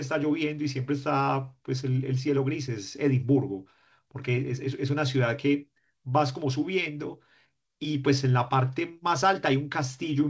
está lloviendo y siempre está pues el, el cielo gris es Edimburgo porque es, es- es una ciudad que vas como subiendo y pues en la parte más alta hay un castillo